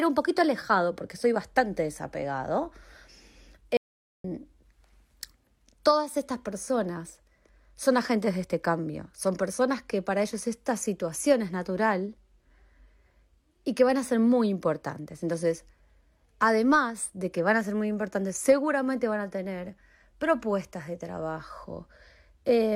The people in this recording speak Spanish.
un poquito alejado porque soy bastante desapegado. Em, todas estas personas son agentes de este cambio, son personas que para ellos esta situación es natural y que van a ser muy importantes. Entonces, además de que van a ser muy importantes, seguramente van a tener propuestas de trabajo,